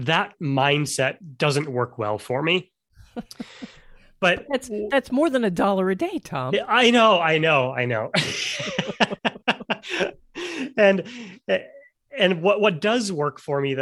that mindset doesn't work well for me. but that's that's more than a dollar a day, Tom. I know, I know, I know. and eh, and what what does work for me